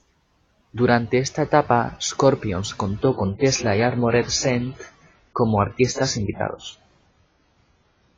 Durante esta etapa Scorpions contó con Tesla y Armored Saint como artistas invitados.